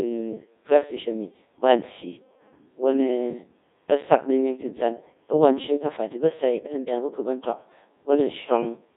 crafist a̱mi ban tyyi, wwon a sak du̱nyin ti zan, a wan shinkafa ji bạ sai an daa bu̱ kabantwak wwon a̱ shui,